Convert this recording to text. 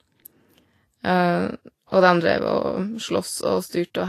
Og dem dreiv og sloss og styrte og